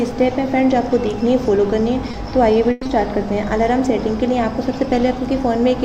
step है friend जो आपको देखनी है फॉलो करनी है तो आइए वीडियो स्टार्ट करते हैं अलार्म सेटिंग के लिए आपको सबसे पहले आपके फ़ोन में एक